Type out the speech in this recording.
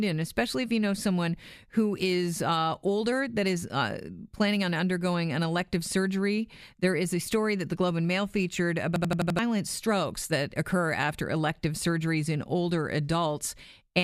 in, especially if you know someone who is uh, older that is uh, planning on undergoing an elective surgery. There is a story that the Globe and Mail featured about silent strokes that occur after elective surgeries in older adults